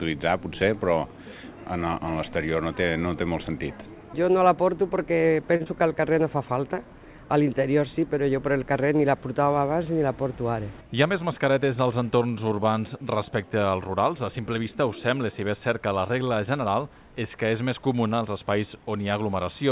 d'autoritzar, potser, però en, en l'exterior no, té, no té molt sentit. Jo no la porto perquè penso que al carrer no fa falta. A l'interior sí, però jo per el carrer ni la portava abans ni la porto ara. Hi ha més mascaretes als entorns urbans respecte als rurals? A simple vista us sembla, si bé és cert que la regla general és que és més comuna als espais on hi ha aglomeracions.